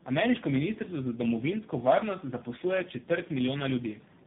Ameriško ministrstvo za domovinsko varnost zaposluje četrt milijona ljudi.